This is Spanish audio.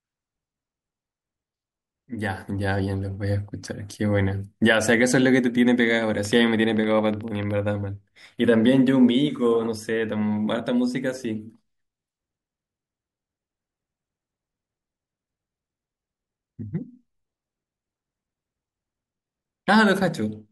Ya, ya, bien, los voy a escuchar. Qué buena. Ya, o sea que eso es lo que te tiene pegado ahora. Sí, a mí me tiene pegado Bad Bunny, en verdad, man. Y también John Mico, no sé, tam- harta música, sí. Ujú. Ah, los cachos.